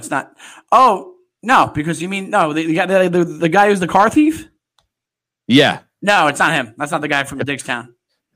it's not. Oh no, because you mean no, the the, the, the guy who's the car thief. Yeah. No, it's not him. That's not the guy from the Diggstown.